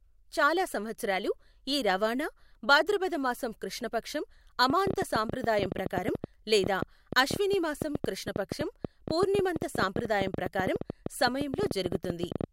చాలా సంవత్సరాలు, ఈ రవాణా, భాద్రపద మాసం కృష్ణ పక్షం, అమాంత సంప్రదాయం ప్రకారం, లేదా అశ్విని మాసం కృష్ణ పక్షం, పూర్ణిమంత సంప్రదాయం ప్రకారం, సమయంలో జరుగుతుంది.